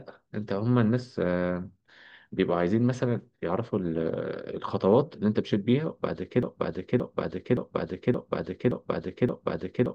لا انت هما الناس آه، بيبقوا عايزين مثلا يعرفوا ال- آه، الخطوات اللي انت مشيت بيها وبعد كده